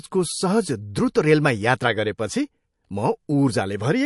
बिचको सहज, द्रुत रेलमा यात्रा गरेपछि म ऊर्जाले भरिएको